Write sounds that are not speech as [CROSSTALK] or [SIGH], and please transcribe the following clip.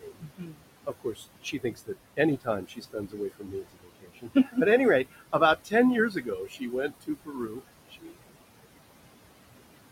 me. Mm-hmm. Of course, she thinks that any time she spends away from me is a vacation. [LAUGHS] but at any rate, about 10 years ago, she went to Peru, she and her best friend from childhood,